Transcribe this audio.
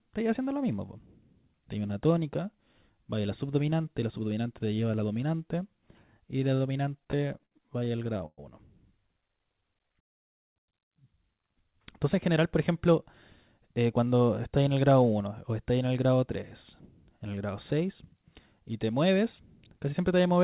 Estáis haciendo lo mismo, po. Tenía una tónica, vaya la subdominante, la subdominante te lleva a la dominante y la dominante vaya al grado uno. Entonces, en general, por ejemplo, eh, cuando estás en el grado uno o estás en el grado 3, en el grado 6 y te mueves, casi siempre te vas a mover